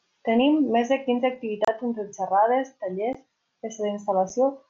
Tenim més de quinze activitats entre xerrades, tallers, festa d'instal·lació